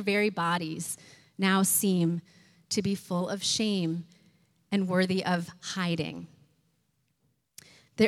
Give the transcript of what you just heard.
very bodies now seem to be full of shame and worthy of hiding. They